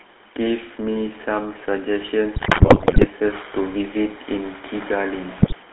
Give Me Some suggestions For Places to visit in Kigali